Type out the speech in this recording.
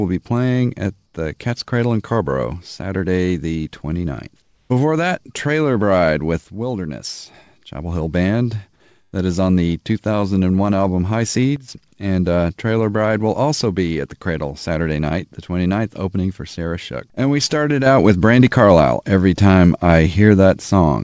be playing at the Cat's Cradle in Carrboro Saturday, the 29th. Before that, Trailer Bride with Wilderness, Chapel Hill Band that is on the 2001 album High Seas. And uh, Trailer Bride will also be at the Cradle Saturday night, the 29th, opening for Sarah Shook. And we started out with Brandi Carlile every time I hear that song.